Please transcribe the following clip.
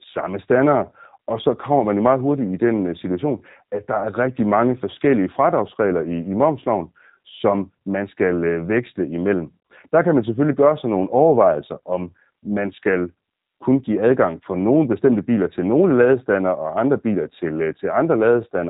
samme standard, og så kommer man jo meget hurtigt i den øh, situation, at der er rigtig mange forskellige fradragsregler i, i momsloven, som man skal øh, veksle imellem. Der kan man selvfølgelig gøre sig nogle overvejelser, om man skal kun give adgang for nogle bestemte biler til nogle ladestander og andre biler til, øh, til andre ladestander.